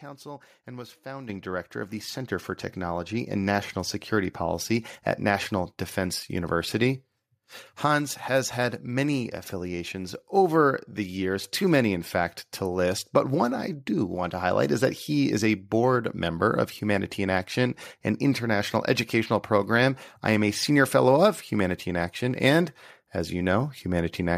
Council, and was founding director of the Center for Technology and National Security Policy at National Defense University. Hans has had many affiliations over the years, too many, in fact, to list. But one I do want to highlight is that he is a board member of Humanity in Action, an international educational program. I am a senior fellow of Humanity in Action. And as you know, Humanity in